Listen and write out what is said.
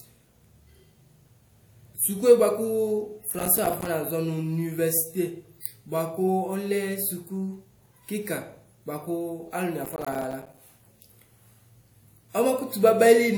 suku buafu frasɛ afɔnazɔnu nuvɛsite buaku ɔlɛ suku kika buaku aluni afɔnaxala ɔmakutu haba ayilinu